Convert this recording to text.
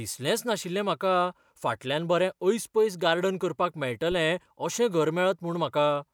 दिसलेंच नाशिल्लें म्हाका फाटल्यान बरें ऐसपैस गार्डन करपाक मेळटलें अशें घर मेळत म्हूण म्हाका.